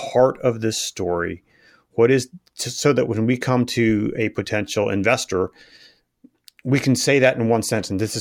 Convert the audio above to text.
heart of this story? What is to, so that when we come to a potential investor, we can say that in one sentence. And this